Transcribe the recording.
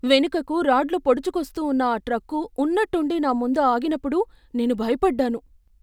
వెనుకకు రాడ్లు పోడుచుకొస్తూ ఉన్న ఆ ట్రక్కు ఉన్నట్టుండి నా ముందు ఆగినప్పుడు నేను భయపడ్డాను.